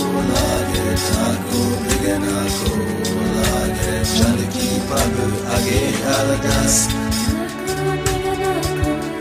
paradise.